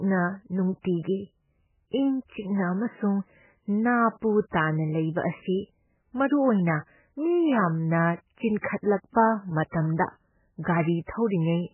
ꯅꯨꯡꯇꯤꯒꯤ ꯏꯪ ꯆꯤꯛꯅ ꯑꯃꯁꯨꯡ ꯅꯥ ꯄꯨ ꯇꯥꯅ ꯂꯩꯕ ꯑꯁꯤ ꯃꯔꯨꯑꯣꯏꯅ ꯃꯤ ꯌꯥꯝꯅ ꯆꯤꯟꯈꯠꯂꯛꯄ ꯃꯇꯝꯗ ꯒꯥꯔꯤ ꯊꯧꯔꯤꯉꯩ